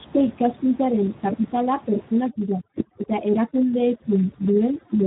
Eusko Ikaskuntzaren kapitala pertsonak dira eta erakundeekin duen